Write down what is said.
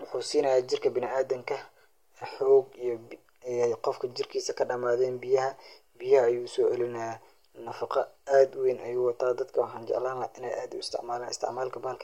muxu sinaya jirka bini adamka xog iyo qofka jirkiisa kadhamadeen biyaha, biyaha ayay uso celinayan, nafaqa aad uweyn ayu wataa dadka waxan jeclan laha in ay aad u isticmaalan, isticmaalka bahalka